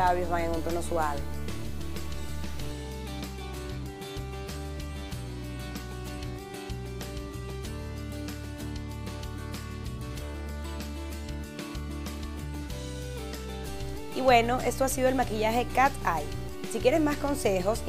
labios van en un tono suave. Y bueno, esto ha sido el maquillaje Cat Eye. Si quieres más consejos,